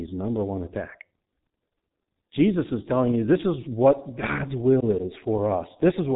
number one attack. Jesus is telling you this is what God's will is for us. This is